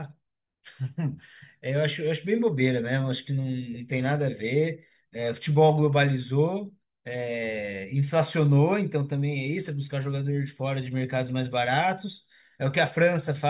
É, Eu acho, eu acho bem bobeira mesmo, acho que não, não tem nada a ver. É, futebol globalizou, é, inflacionou, então também é isso, é buscar jogador de fora de mercados mais baratos. É o que a França